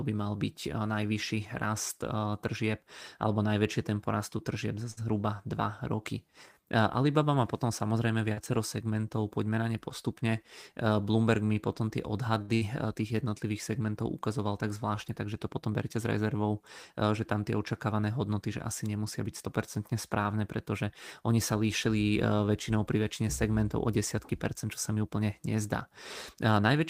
by mal byť e, najvyšší rast e, tržieb alebo najväčšie tempo rastu tržieb za zhruba 2 roky. Alibaba má potom samozrejme viacero segmentov, poďme na ne postupne. E, Bloomberg mi potom tie odhady e, tých jednotlivých segmentov ukazoval tak zvláštne, takže to potom berte s rezervou, e, že tam tie očakávané hodnoty, že asi nemusia byť 100% správne, pretože oni sa líšili väčšinou pri väčšine segmentov o desiatky percent, čo sa mi úplne nezdá. Najväčší